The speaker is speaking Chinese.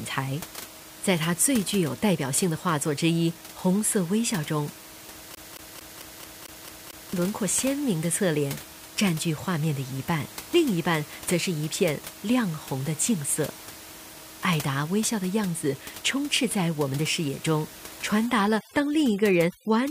裁。在他最具有代表性的画作之一红色微笑中，轮廓鲜明的侧脸占据画面的一半，另一半则是一片亮红的净色。艾达微笑的样子充斥在我们的视野中。传达了当另一个人完全吸引了我